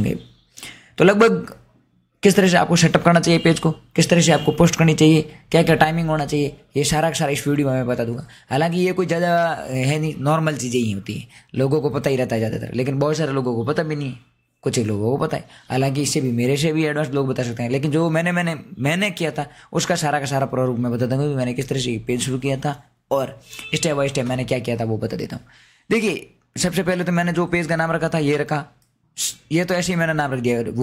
होंगे तो लगभग किस तरह से आपको सेटअप करना चाहिए पेज को किस तरह से आपको पोस्ट करनी चाहिए क्या क्या टाइमिंग होना चाहिए ये सारा का सारा इस वीडियो में मैं बता दूंगा हालांकि ये कोई ज़्यादा है नहीं नॉर्मल चीज़ें ही होती हैं लोगों को पता ही रहता है ज़्यादातर लेकिन बहुत सारे लोगों को पता भी नहीं है कुछ ही लोगों को पता है हालांकि इससे भी मेरे से भी एडवांस लोग बता सकते हैं लेकिन जो मैंने मैंने मैंने किया था उसका सारा का सारा प्रारूप मैं बता दूँगा कि मैंने किस तरह से पेज शुरू किया था और स्टेप बाई स्टेप मैंने क्या किया था वो बता देता हूँ देखिए सबसे पहले तो मैंने जो पेज का नाम रखा था ये रखा ये तो ऐसे ही मैंने नाम रख दिया